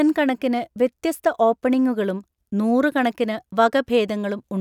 കണക്കിന് വ്യത്യസ്ത ഓപ്പണിങ്ങുകളും നൂറുകണക്കിന് വകഭേദങ്ങളും ഉണ്ട്.